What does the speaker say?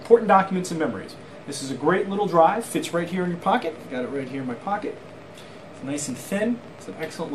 important documents and memories. This is a great little drive, fits right here in your pocket. Got it right here in my pocket. It's nice and thin. It's an excellent